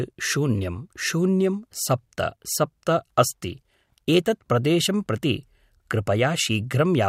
शून्यं शून्यं सप्त सप्त अस्ति एतत् प्रदेशं प्रति कृपया शीघ्रं